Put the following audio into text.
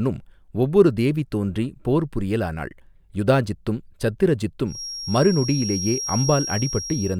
முன்னும் ஒவ்வொரு தேவி தோன்றி போர் புரியலானாள் யுதாஜித்தும் சத்திரஜித்தும் மறுநொடியிலேயே அம்பால் அடிபட்டு